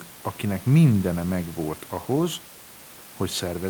akinek mindene megvolt ahhoz, hogy